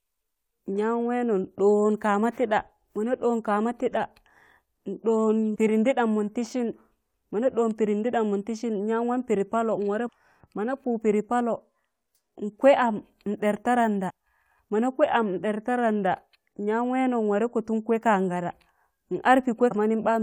nyan wẹnọ nḍọọn kama tịḍa nḍọọn pịịdịn dịɗam mọn tịsịn, mọna ɗọọn pịdịm mọn tịsịn mọna ɗọọn pịdịm dịdam mọn tịsịn nyam waan pịdị paalọ nwarẹ mọna pụd pịdị paalọ, n'gwaị am n'ɗẹr ta randa mona kwe am n ɗer ta randa nyan wẹẹnọ nwarẹ kọtụn kwe kangada n ad pị gwaị manịm ɓaan